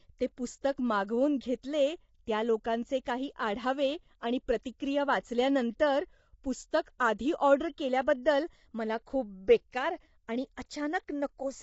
ते पुस्तक मागवून घेतले त्या लोकांचे काही आढावे आणि प्रतिक्रिया वाचल्यानंतर, पुस्तक आधी ऑर्डर केल्याबद्दल मला खूप बेकार आणि अचानक नकोसे